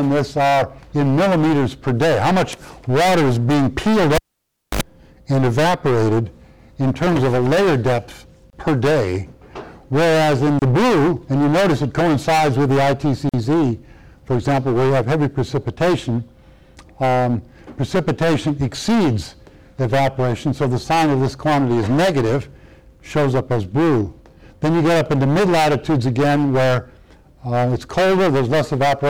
this are in millimeters per day. How much water is being peeled and evaporated in terms of a layer depth per day, whereas in the blue, and you notice it coincides with the ITCZ, for example, where you have heavy precipitation, um, precipitation exceeds evaporation, so the sign of this quantity is negative, shows up as blue. Then you get up into mid-latitudes again where uh, it's colder, there's less evaporation,